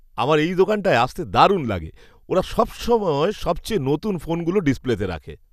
আমার এই দোকানটায় আসতে দারুণ লাগে। ওরা সবসময় সবচেয়ে নতুন ফোনগুলো ডিসপ্লেতে রাখে।